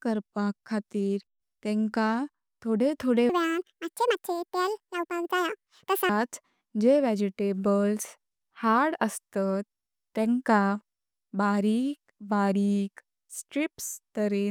करपाक खातीर तेंका थोडे थोडे वेळान माठशे माठशे तेल लावपाक जाय। तसच जे व्हेजिटेबल्स हार्ड अस्तात तेंका बारिक बारिक स्ट्रिप्स तारेन